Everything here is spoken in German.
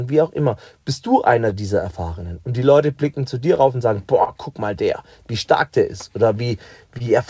wie auch immer, bist du einer dieser Erfahrenen. Und die Leute blicken zu dir rauf und sagen, boah, guck mal der, wie stark der ist oder wie, wie